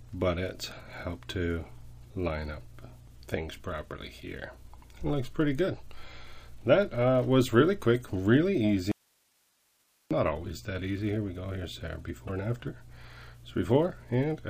but it's helped to line up things properly here it looks pretty good that uh, was really quick really easy not always that easy here we go here's our before and after so before and